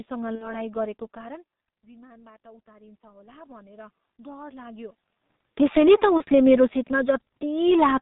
व्यक्तिसँग लडाइँ गरेको कारण विमानबाट उतारिन्छ होला भनेर डर लाग्यो। त्यसैले त उसले मेरो सिटमा जति लात